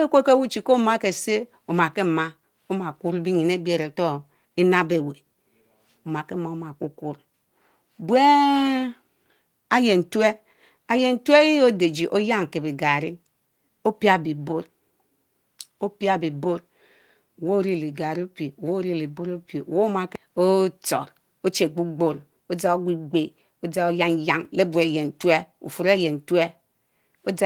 arẽ ɛkwekie ewehh kó ma késé i omakiema i oma kuorr benyi abie are tor enabeweh omakima omá kworr benyi abie aré tór enábéwéh omakima omakurr kurri bueh. Ayẽntuel ayentuel yiyen odajie oyankie igarri opia bie-borr, wehh orilie lee igarri opie weh are orielie ɛborr opie weh ohh omaki otchorr oche gbugborr odza ogbegbe oyanyana lebueh ayentuel bufurr áyentuel odzan